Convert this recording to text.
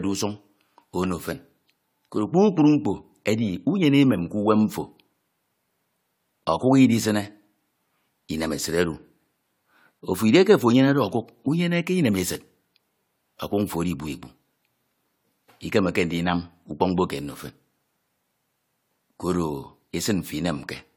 usuñ mfo ono fin kpukpru mkpo edi unyene emem ke uwen mfo okuk idisine inemesid odu, edieke ojo enyemede ọkuk unyeneke inemesid okuk mfo ọwọro ikpu ikpu ikemeke ndinbi ukpọk inkpo kied nnọ fin, koro esid mfo inonki